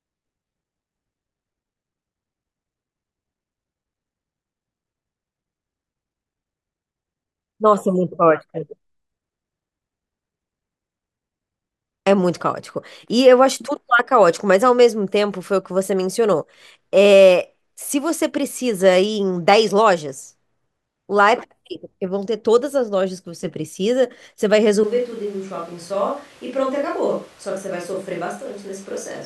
Nossa, é muito forte. É muito caótico. E eu acho tudo lá é caótico, mas ao mesmo tempo, foi o que você mencionou. É, se você precisa ir em 10 lojas, lá é perfeito, porque vão ter todas as lojas que você precisa, você vai resolver tudo em um shopping só e pronto, acabou. Só que você vai sofrer bastante nesse processo.